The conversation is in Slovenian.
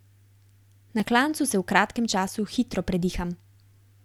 Na klancu se v kratkem času hitro prediham.